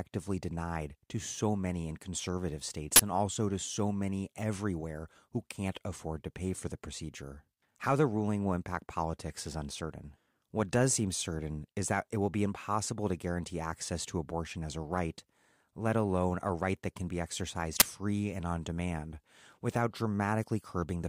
effectively denied to so many in conservative states and also to so many everywhere who can't afford to pay for the procedure. How the ruling will impact politics is uncertain. What does seem certain is that it will be impossible to guarantee access to abortion as a right let alone a right that can be exercised free and on demand, without dramatically curbing the